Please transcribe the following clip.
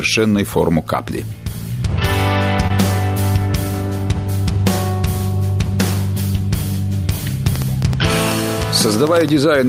совершенной форму капли. Создавая дизайн от